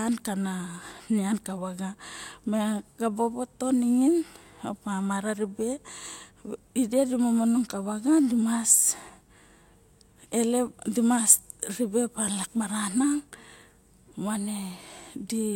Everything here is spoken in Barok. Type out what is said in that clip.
earn kana nian mo vaga ka bobo to ningin op mara ribe idi si momonong vaga di mas ribe pe lok maran movane di